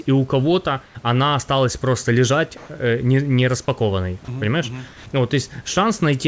и у кого-то она осталась просто лежать э, не, не распакованной, mm-hmm. понимаешь? Mm-hmm. вот, то есть шанс найти